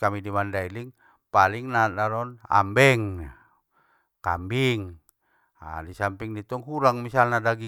kami i mandailing paling na naron ambeng! Ning ia, kambing, a disamping ittong hurang misalna daging